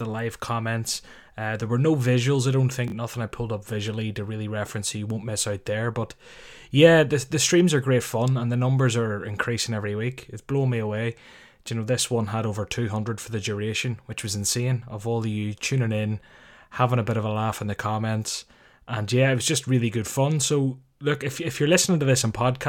live comments. Uh, there were no visuals, I don't think, nothing I pulled up visually to really reference, so you won't miss out there. But yeah, the, the streams are great fun, and the numbers are increasing every week. It's blown me away. Do you know, this one had over 200 for the duration, which was insane. Of all of you tuning in, having a bit of a laugh in the comments. And yeah, it was just really good fun. So look, if, if you're listening to this in podcast